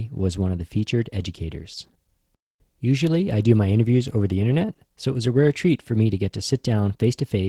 was one of the featured educators. Usually, I do my interviews over the internet, so it was a rare treat for me to get to sit down face to face